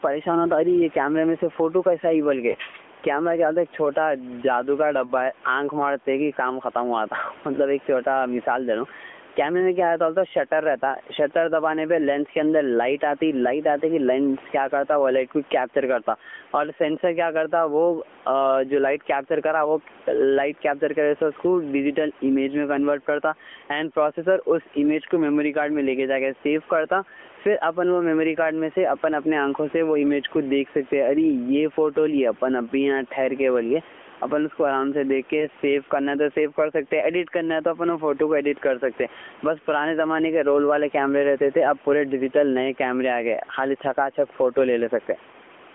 پریشان ہوتا ہے۔ اَرے یہ کیمرے میں سے فوٹو کیسا آئے، بلکہ کیمرہ کیا ہوتا ہے؟ ایک چھوٹا جادو کا ڈبہ ہے، آنکھ مارتے کے کام ختم ہوا۔ آتا ہے، مطلب ایک چھوٹا مثال دینو، کیمرے میں کیا ہوتا ہوتا ہے؟ شٹر رہتا، شٹر دبانے پر لینز کے اندر لائٹ آتی۔ لائٹ آتے کے لینز کیا کرتا؟ وہ لائٹ کو کیپچر کرتا۔ اور سنسر کیا کرتا؟ وہ جو لائٹ کیپچر کرتا، اس کو ڈیجیٹل امیج میں کنورٹ کرتا۔ اور پروسیسر اس امیج کو میموری کارڈ میں لے کے جا کے سیو کرتا۔ پھر اپن وہ میموری کارڈ میں سے اپن اپنے آنکھوں سے وہ امیج کو دیکھ سکتے، اَرے یہ فوٹو لیے اپن ابھی یہاں ٹھہر کے وہ لیے اپن۔ اس کو آرام سے دیکھ کے سیو کرنا تو سیو کر سکتے، ایڈٹ کرنا تو اپنے فوٹو کو ایڈٹ کر سکتے۔ بس پرانے زمانے کے رول والے کیمرے رہتے تھے، اب پورے ڈیجیٹل نئے کیمرے آگئے، حالی چھکا چھک فوٹو لے لے سکتے۔